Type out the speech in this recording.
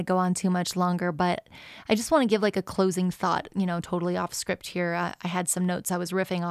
go on too much longer, but I just want to give like a closing thought, you know, totally off script here. I, uh, I had some notes I was riffing